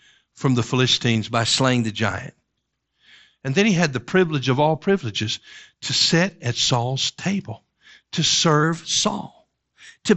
from the Philistines by slaying the giant. And then he had the privilege of all privileges to sit at Saul's table, to serve Saul, to